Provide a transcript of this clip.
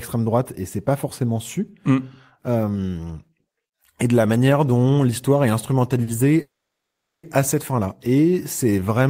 d'extrême droite et c'est pas forcément su. Mm et de la manière dont l'histoire est instrumentalisée à cette fin-là. Et c'est vraiment